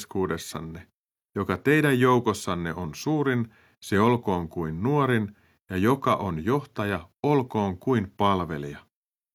keskuudessanne. Joka teidän joukossanne on suurin, se olkoon kuin nuorin, ja joka on johtaja, olkoon kuin palvelija.